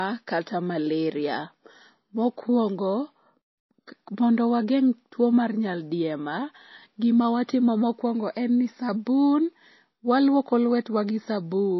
kata malaria. Mokwongo, mondo wageng' tuwo mar nyaldiema, gima watimo mokwongo en ni sabun, walwoko lwetwa gi sabun